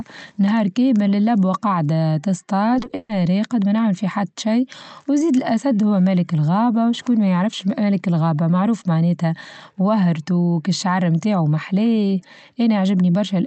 نهار كامل اللبوة قاعدة تصطاد وانا راقد ما نعمل في حد شيء وزيد الأسد هو ملك الغابة وشكون ما يعرفش ملك الغابة معروف معناتها وهرتو الشعر متاعو ما حلاه، أنا عچبني برشا